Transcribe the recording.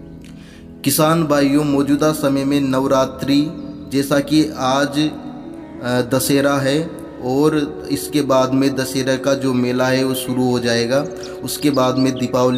किसान भाइयों मौजूदा समय में नवरात्रि जैसा कि आज दशहरा है और इसके बाद में दशहरा का जो मेला है वो शुरू हो जाएगा उसके बाद में दीपावली